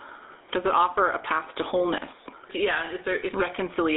Does it offer a path to wholeness? Yeah. Is there, is there